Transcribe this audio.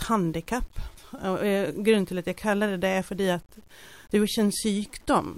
handikap. Eh, grunnen til at jeg kaller det det, er fordi at det er jo ikke en sykdom.